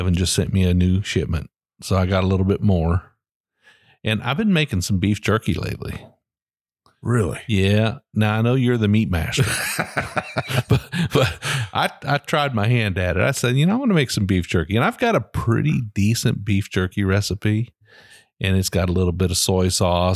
just sent me a new shipment. So I got a little bit more. And I've been making some beef jerky lately. Really? Yeah. Now I know you're the meat master, but, but I, I tried my hand at it. I said, you know, I want to make some beef jerky. And I've got a pretty decent beef jerky recipe. And it's got a little bit of soy sauce,